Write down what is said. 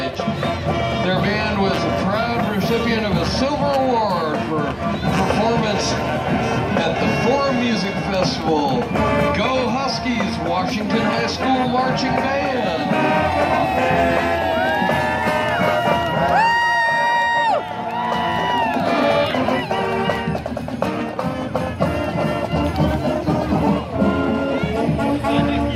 Their band was a proud recipient of a Silver Award performance at the Forum Music Festival. Go Huskies, Washington High School Marching Band.